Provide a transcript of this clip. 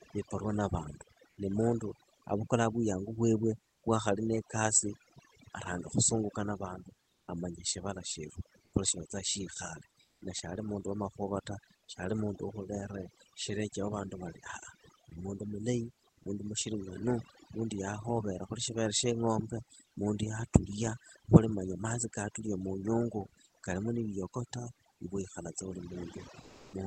viparua na vandu. Ni mundu avukulaa vuyangu vwevwe vwaakhali niikasi aranga khusunguka na vandu. amanya shivala shyeru khuli shikhale. Shyali mundu wa makhuva ta, shyali mundu wa khulera shireche wa vandu vali ah, ni mundu wamanya khukhola viparua na vandu. Ni mundu mulahi mundu yahuvera khuli shivere shiingombe, mundu yaatulia khuli matsi katulia munyungu. kalimu na liyoko ta. iwe waikhalatsa uli mundu wa